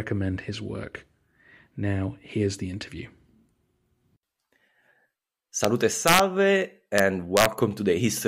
recommend his work. Now, here's the interview. Salute salve, and welcome to the history